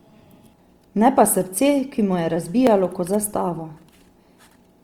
Ne pa srce, ki mu je razbijalo kot za stavo.